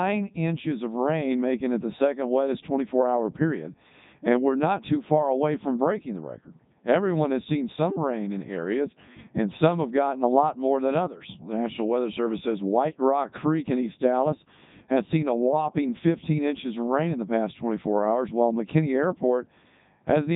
nine inches of rain, making it the second wettest 24 hour period. And we're not too far away from breaking the record. Everyone has seen some rain in areas, and some have gotten a lot more than others. The National Weather Service says White Rock Creek in East Dallas has seen a whopping 15 inches of rain in the past 24 hours, while McKinney Airport hasn't